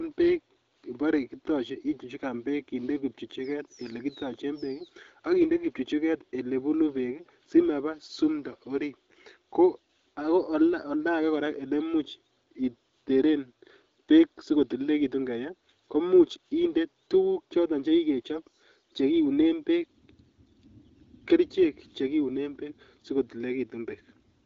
bekngebore kitoche ichuchugan bek en kipchuchuget akindoi kipchuchjket elebunu bek oldo Ake kora elechopto bek ko much inde tukuk choton vhekigechob chekiunen bek kerchek chekiunen bek asikotililetun bek